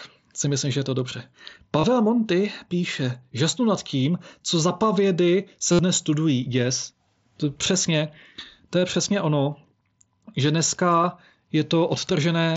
si myslím, že je to dobře. Pavel Monty píše, žasnu nad tím, co za pavědy se dnes studují, yes. To přesně, to je přesně ono že dneska je to odtržené,